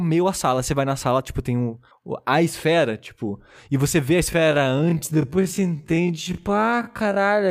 comeu a sala. Você vai na sala, tipo, tem o a esfera, tipo, e você vê a esfera antes, depois você entende, tipo, ah, caralho,